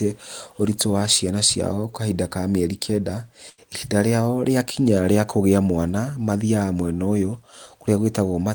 ũritũ wa ciana ciao kahinda ka mĩeri kenda, ihinda rĩao rĩakinya rĩa kũgĩa mwana mathiaga mwena ũyũ kũrĩa gwĩtagwo